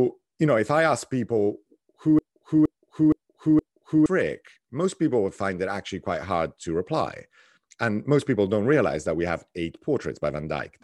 you know, if I ask people who Frick, most people would find it actually quite hard to reply. And most people don't realize that we have eight portraits by Van Dyck.